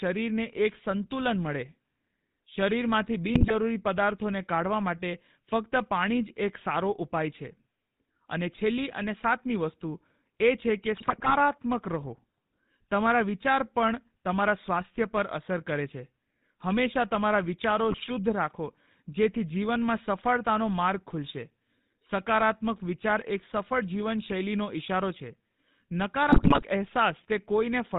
શરીરને એક સંતુલન મળે શરીરમાંથી બિનજરૂરી પદાર્થોને કાઢવા માટે ફક્ત પાણી જ એક સારો ઉપાય છે અને છેલ્લી અને સાતમી વસ્તુ એ છે કે સકારાત્મક રહો તમારા વિચાર પણ તમારા સ્વાસ્થ્ય પર અસર કરે છે હંમેશા તમારા વિચારો શુદ્ધ રાખો જેથી જીવનમાં સફળતાનો માર્ગ ખુલશે સકારાત્મક વિચાર એક સફળ જીવનશૈલીનો ઇશારો છે નકારાત્મક અહેસાસ તે કોઈને